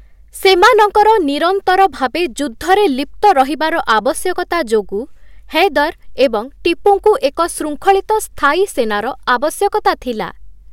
ସେମାନଙ୍କର ନିରନ୍ତର ଭାବେ ଯୁଦ୍ଧରେ ଲିପ୍ତ ରହିବାର ଆବଶ୍ୟକତା ଯୋଗୁ, ହୈଦର ଏବଂ ଟିପୁଙ୍କୁ ଏକ ଶୃଙ୍ଖଳିତ ସ୍ଥାୟୀ ସେନାର ଆବଶ୍ୟକତା ଥିଲା